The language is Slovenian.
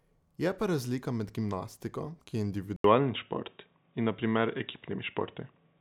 Je pa razlika med gimnastiko, ki je individualni šport, in na primer ekipnimi športi.